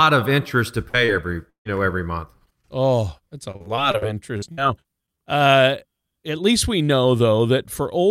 of interest to pay every, know, every month. Oh, that's a lot of interest. Now, uh, at least we know, though, that for